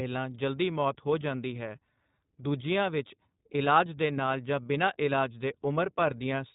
ਪਹਿਲਾਂ ਜਲਦੀ ਮੌਤ ਹੋ ਜਾਂਦੀ ਹੈ, ਦੂਜੀਆਂ ਵਿੱਚ ਇਲਾਜ ਦੇ ਨਾਲ ਜਾਂ ਬਿਨਾਂ ਇਲਾਜ ਦੇ ਉਮਰ ਭਰ ਦੀਆਂ